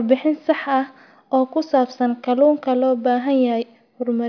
Warbixin sax ah oo ku saabsan kalluunka loo baahan yahay horumarinta.